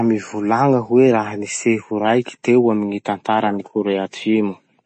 mivolagna hoe raha-niseho raiky teo amy gny tantaran'i Kore Atsimo?